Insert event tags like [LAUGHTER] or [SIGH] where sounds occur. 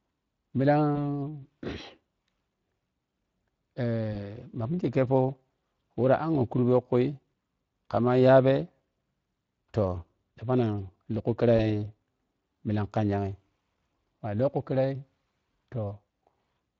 milling [HESITATION] ma mike keppa war anghe kurɓe kui ka ma yaɓe toh ɗan phanang liku khira milling khangyag ma loku khirai toh